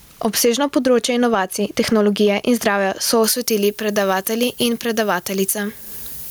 Obsežno področje inovacij, tehnologije in zdravja so osvetlili predavatelji in predavateljica.